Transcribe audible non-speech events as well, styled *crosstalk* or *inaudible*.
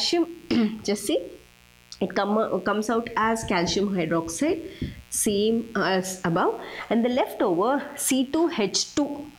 *clears throat* just see it come, comes out as calcium hydroxide same as above and the leftover C2H2